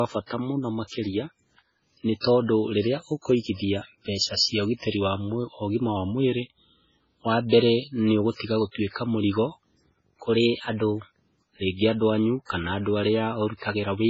bata mũno makĩria nĩtondũ rĩrĩa ũkũigithia mbeca cia ũgitĩri wa mwĩrĩ, wa mbere nĩ ũgũtiga gũtwĩka mũrigo kũrĩ andũ, rĩngĩ andũ anyu, kana andũ arĩa ũrutagĩra